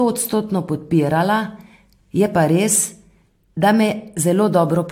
stoodstotno podpirala, je pa res, da me zelo dobro